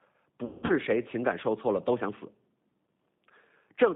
不是谁情感受挫了都想死。正